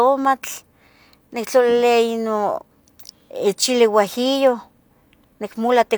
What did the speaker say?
xitomatl, nictlolilia inon chile huajillo, nicmola